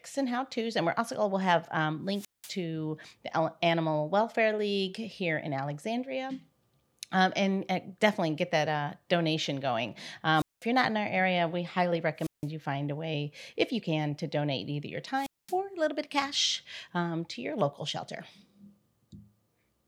and how to's and we're also uh, we'll have um, to the animal welfare league here in alexandria um, and uh, definitely get that uh, donation going. Um, you're not in our area, we highly recommend you find a way, if you can, to donate either your time or a little bit of cash um, to your local shelter